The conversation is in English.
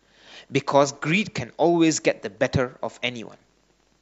because greed can always get the better of anyone